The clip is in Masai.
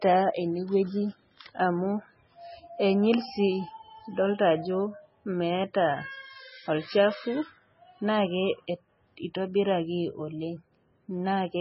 SI ene wueji amu enyil sii nadolita ajo meata olchafu, naake eitobiraki oleng', naa